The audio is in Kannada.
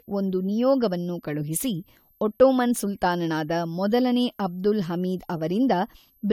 ಒಂದು ನಿಯೋಗವನ್ನು ಕಳುಹಿಸಿ, ಒಟ್ಟೋಮನ್ ಸುಲ್ತಾನನಾದ ಮೊದಲನೇ ಅಬ್ದುಲ್ ಹಮೀದ್ ಅವರಿಂದ